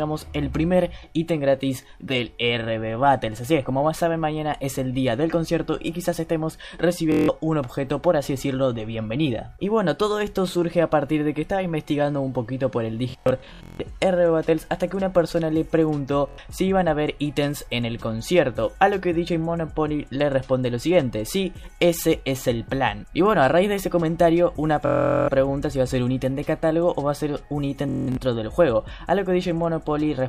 tengamos el primer ítem gratis del RB Battles Así es, como más saben mañana es el día del concierto y quizás estemos recibiendo un objeto por así decirlo de bienvenida Y bueno, todo esto surge a partir de que estaba investigando un poquito por el Discord del RB Battles Hasta que una persona le preguntó si iban a haber ítems en el concierto A lo que DJ Monopoly le responde lo siguiente, sí, ese es el plan Y bueno, a raíz de ese comentario una pregunta si va a ser un ítem de catálogo o va a ser un ítem dentro del juego, a lo que DJ Monopoly